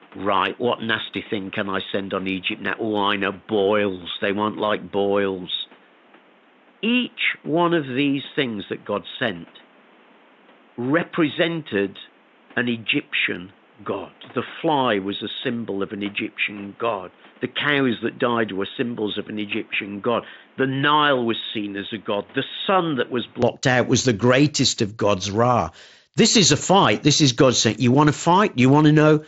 Right, what nasty thing can I send on Egypt now? Oh, I know, boils. They won't like boils. Each one of these things that God sent represented an Egyptian god. The fly was a symbol of an Egyptian god. The cows that died were symbols of an Egyptian god. The Nile was seen as a god. The sun that was blocked out was the greatest of gods, Ra. This is a fight. This is God saying, You want to fight? You want to know?